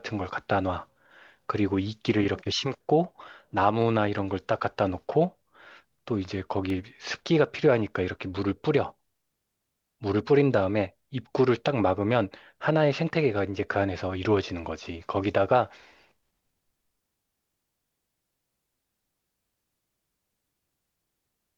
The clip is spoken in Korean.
같은 걸 갖다 놔. 그리고 이끼를 이렇게 심고 나무나 이런 걸 딱 갖다 놓고 또 이제 거기 습기가 필요하니까 이렇게 물을 뿌려. 물을 뿌린 다음에 입구를 딱 막으면 하나의 생태계가 이제 그 안에서 이루어지는 거지. 거기다가